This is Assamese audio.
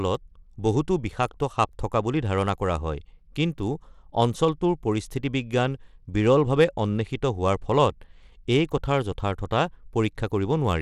বহুতো বিষাক্ত সাপ থকা বুলি ধাৰণা কৰা হয়, কিন্তু অঞ্চলটোৰ পৰিস্থিতিবিজ্ঞান বিৰলভাৱে অন্বেষিত হোৱাৰ ফলত এই কথাৰ যথাৰ্থতা পৰীক্ষা কৰিব নোৱাৰি।